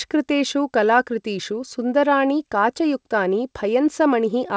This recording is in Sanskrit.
आविष्कृतेषु कलाकृतीषु सुन्दराणि काचयुक्तानि फयन्समणिः